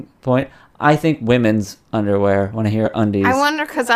point. I think women's underwear when I hear undies. I wonder because I